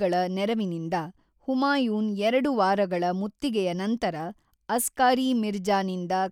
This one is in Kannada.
ನೆರವಿನಿಂದ ಹುಮಾಯೂನ್ ಎರಡು ವಾರಗಳ ಮುತ್ತಿಗೆಯ ನಂತರ ಅಸ್ಕಾರಿ ಮಿರ್ಜಾನಿಂದ